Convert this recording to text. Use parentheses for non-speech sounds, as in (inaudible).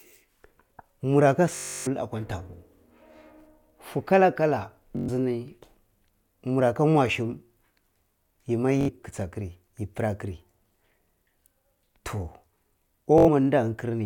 mura ka sabidu akwa ntaku, (noise) fu kala-kala sindi mura ka machine, yi ma yi kichi akiri, yima yi pira akiri, toh mun da akiri